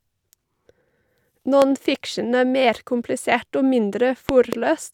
"Non-Fiction" er mer komplisert og mindre forløst.